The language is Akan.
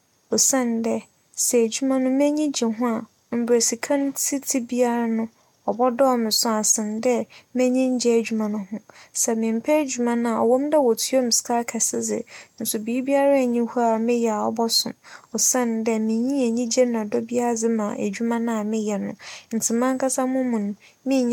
osiandɛ sɛ edwuma no m'enyi gye ho a, mbrɛ sika no si tse biara no ͻbͻdͻͻ me so ansen dɛ m'enyi nngye edwuma no ho. Sɛ memmpɛ edwuma no a, ͻwͻ mu dɛ wotua me sika akɛse dze nso biribiara nnyi hͻ a meyɛɛ ͻbͻso osiandɛ minnyi enyigye na dͻ biara dze ma edwuma no a meyɛ no ntsi mankasa mo mu no, minnya